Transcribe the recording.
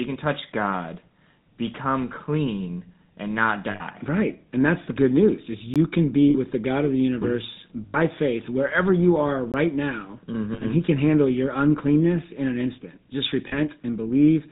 can touch God, become clean and not die. Right. And that's the good news is you can be with the God of the universe by faith wherever you are right now mm-hmm. and he can handle your uncleanness in an instant. Just repent and believe.